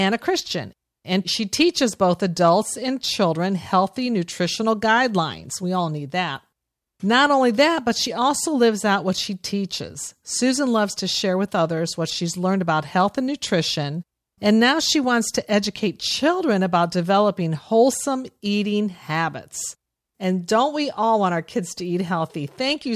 and a Christian. And she teaches both adults and children healthy nutritional guidelines. We all need that. Not only that, but she also lives out what she teaches. Susan loves to share with others what she's learned about health and nutrition, and now she wants to educate children about developing wholesome eating habits. And don't we all want our kids to eat healthy? Thank you,